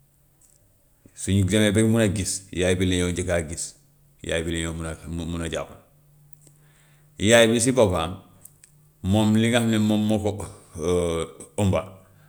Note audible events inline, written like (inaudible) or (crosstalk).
Su ñu demee ba mun a gis yaay bi lañoo njëkk a gis, yaay bi lañoo mun a xa- mun mun a jàpp. Yaay bi si boppam moom li nga xam ne moom moo ko (hesitation) ëmba.